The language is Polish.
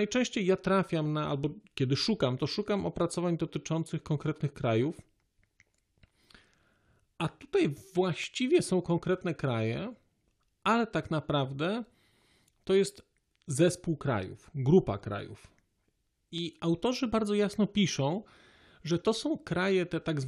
Najczęściej ja trafiam na, albo kiedy szukam, to szukam opracowań dotyczących konkretnych krajów. A tutaj właściwie są konkretne kraje, ale tak naprawdę to jest zespół krajów, grupa krajów. I autorzy bardzo jasno piszą, że to są kraje te tak